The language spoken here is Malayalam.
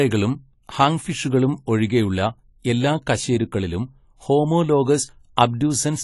ഹാഗ്ഫിഷുകളും ഒഴികെയുള്ള എല്ലാ കശേരുക്കളിലും ഹോമോലോഗസ് അബ്ഡ്യൂസെൻസ്